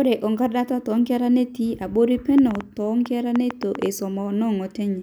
ore orkordata toonkera netii abori peno too nkera neitu eisuma noo ng'otonye